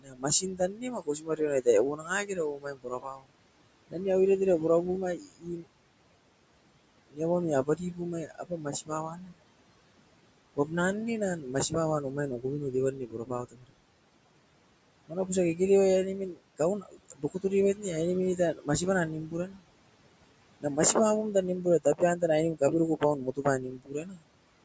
Nia masin tan ne bakosimare mait ta e wan na kaikeroko omaim purapau daini aireke purapumai iin nia wamia patipumai apaum maisipa wan nai wap nan ne nan masipa wan nou omain ne kobinoti wan ne purapaut amera. Manap osa kikire ainemin kauna bakoturi evat ne ainemin itan masipa nan nimpu rana, nia masipaum dan nimpua topian tara iin kapiroko paun motobai nimpurae na.